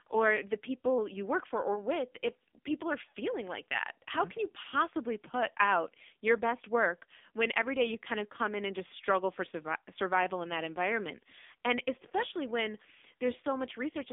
or the people you work for or with if people are feeling like that. How mm-hmm. can you possibly put out your best work when every day you kind of come in and just struggle for survi- survival in that environment? And especially when there's so much research